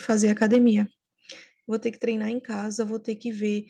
fazer academia. Vou ter que treinar em casa, vou ter que ver.